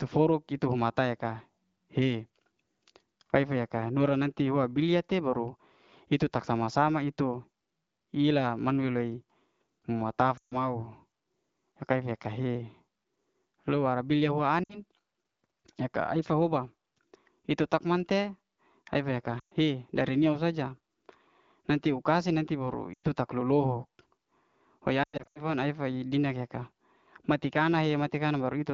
forok itu huma tei ka he fe fe ai'ka doran nanti wal bilyate baru itu tak sama sama itu ey'la man yu'lei matafa mau kaise ka'he loha la bilya'ai'nin eka efa hoba itu tak man'te efe ka'hi dari nyo saja nanti hu kasi nanti itu tak lo- lo'ho wayase' yakafe na'efa dina kae'ka, mati kana' he mati kana baru itu